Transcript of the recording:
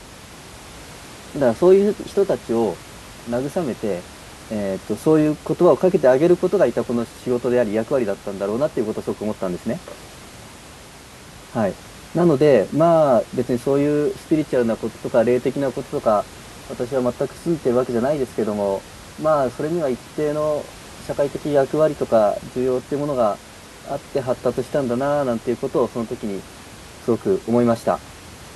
だからそういう人たちを慰めて、えーっと、そういう言葉をかけてあげることがいたこの仕事であり役割だったんだろうなっていうことをすごく思ったんですね。はい。なので、まあ、別にそういうスピリチュアルなこととか、霊的なこととか、私は全く信じてるわけじゃないですけども、まあ、それには一定の社会的役割とか、需要っていうものがあって発達したんだな、なんていうことを、その時にすごく思いました。